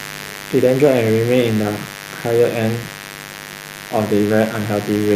it then dropped and remained in the higher end of the even unhealthy